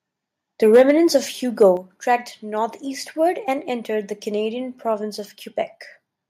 The remnants of Hugo tracked northeastward and entered the Canadian province of Quebec.